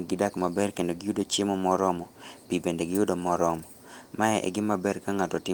gidak maber kendo giyudo chiemo moromo, pi bende giyudo moromo. Ma e gima ber ka ng'ato